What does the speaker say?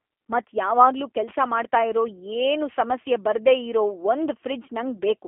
ಮತ್ ಯಾವಾಗ್ಲೂ ಕೆಲ್ಸ ಮಾಡ್ತಾ ಇರೋ ಏನೂ ಸಮಸ್ಯೆ ಬರ್ದೇ ಇರೋ ಒಂದ್ ಫ್ರಿಜ್ ನಂಗ್ ಬೇಕು.